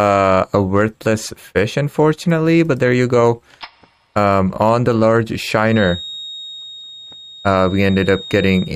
uh, a worthless fish, unfortunately, but there you go. Um, on the large shiner, uh, we ended up getting